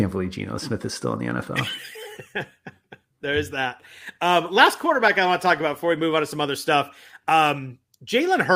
can't believe Geno Smith is still in the NFL. there is that. Um, last quarterback I want to talk about before we move on to some other stuff. Um, Jalen